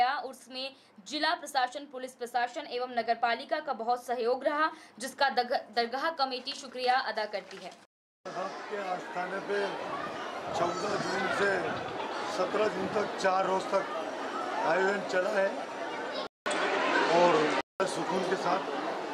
गया उसमें जिला प्रशासन पुलिस प्रशासन एवं नगर पालिका का बहुत सहयोग रहा जिसका दरगाह कमेटी शुक्रिया अदा करती है चौदह जून से सत्रह जून तक चार रोज तक आयोजन चला है और बड़े सुकून के साथ